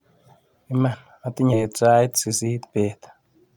Iman atinye tuiyet sait sisit bet.